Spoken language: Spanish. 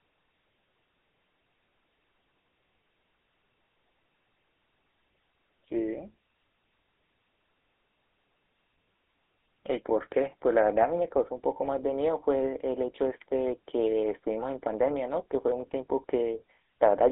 Sí. ¿Y por qué? Pues la verdad a mí me causó un poco más de miedo fue el hecho este que estuvimos en pandemia, ¿no? Que fue un tiempo que la verdad